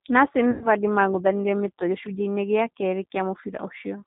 Nasri Vardy magũthanire mĩtwe gĩcunjĩ-inĩ gĩa kerĩ kĩa mũbira ũcio.